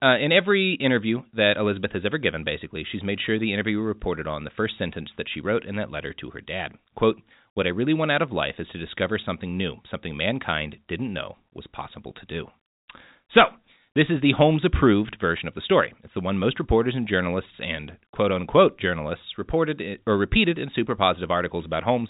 uh, in every interview that Elizabeth has ever given, basically, she's made sure the interview reported on the first sentence that she wrote in that letter to her dad. Quote, What I really want out of life is to discover something new, something mankind didn't know was possible to do. So, this is the Holmes approved version of the story. It's the one most reporters and journalists and quote unquote journalists reported it, or repeated in super positive articles about Holmes